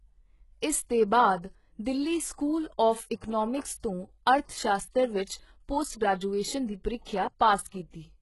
ਇਸ ਦੇ ਬਾਅਦ ਦਿੱਲੀ ਸਕੂਲ ਆੱਫ ਇਕਨੌਮਿਕਸ ਤੋਂ ਅਰਥਸ਼ਾਸਤਰ ਵਿੱਚ ਪੋਸਟ ਗ੍ਰੈਜੂਏਸ਼ਨ ਦੀ ਪ੍ਰੀਖਿਆ ਪਾਸ ਕੀਤੀ।